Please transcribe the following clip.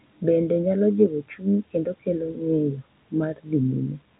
Bende, nyalo jiwo chuny kendo kelo ng’eyo mar dhi nyime.